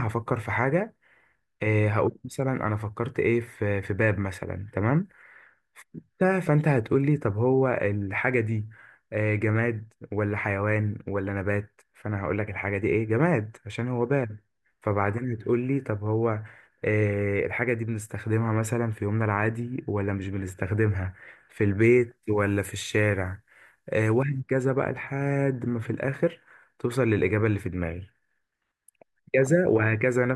هفكر في حاجه إيه هقول مثلا انا فكرت ايه في في باب مثلا تمام ف- فانت هتقول لي طب هو الحاجه دي آه، جماد ولا حيوان ولا نبات فانا هقول لك الحاجه دي ايه جماد عشان هو باب فبعدين هتقول لي طب هو آه، الحاجه دي بنستخدمها مثلا في يومنا العادي ولا مش بنستخدمها في البيت ولا في الشارع آه، وهكذا بقى لحد ما في الاخر توصل للاجابه اللي في دماغي كذا وهكذا